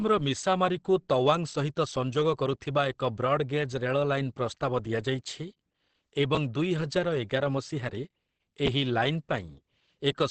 ମିସାମାରିକୁ ତୱାଙ୍ଗ ସହିତ ସଂଯୋଗ କରୁଥିବା ଏକ ବ୍ରଡ୍ ଗେଜ୍ ରେଳ ଲାଇନ ପ୍ରସ୍ତାବ ଦିଆଯାଇଛି, ଏବଂ ଦୁଇହଜାର ଏଗାର ମସିହାରେ ଏହି ଲାଇନ ପାଇଁ ଏକ